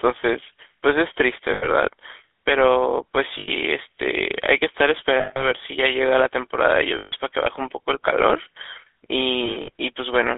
entonces. Pues es triste, ¿verdad? Pero pues sí, este, hay que estar esperando ver si ya llega la temporada de lluvias para que baje un poco el calor. Y, y pues bueno,